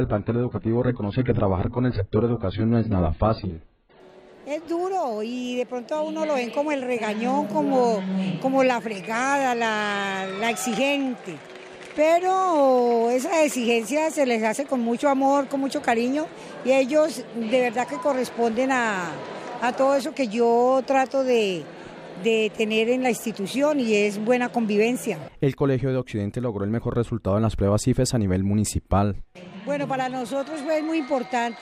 del plantel educativo reconoce que trabajar con el sector de educación no es nada fácil. Es duro y de pronto a uno lo ven como el regañón, como, como la fregada, la exigente pero esa exigencia se les hace con mucho amor, con mucho cariño y ellos de verdad que corresponden a, todo eso que yo trato de, tener en la institución y es buena convivencia. El Colegio de Occidente logró el mejor resultado en las pruebas IFES a nivel municipal. Bueno, para nosotros fue muy importante